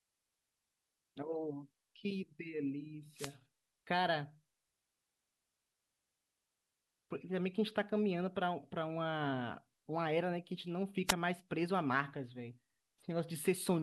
Oh, que delícia. Cara, Porque Também que a gente tá caminhando pra pra uma, uma era, né, que a gente não fica mais preso a marcas, velho. Esse negócio de ser